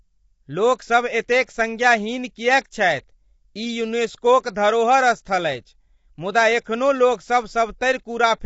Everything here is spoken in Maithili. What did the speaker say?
लोकसभ एतेक संज्ञाहीन किएक छथि? ई यूनेस्कोक धरोहर स्थल अछि मुदा एखनो लोकसभ सभतरि कूड़ा